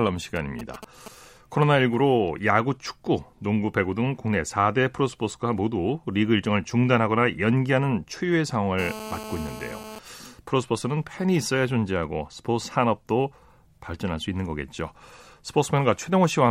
칼럼 시간입니다. 코로나19로 야구, 축구, 농구, 배구 등 국내 4대 프로스포츠가 모두 리그 일정을 중단하거나 연기하는 추유의 상황을 맞고 있는데요. 프로스포츠는 팬이 있어야 존재하고 스포츠 산업도 발전할 수 있는 거겠죠. 스포츠맨과 최동호 씨와